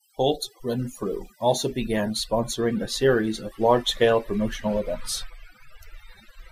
Holt Renfrew also began sponsoring a series of large scale promotional events.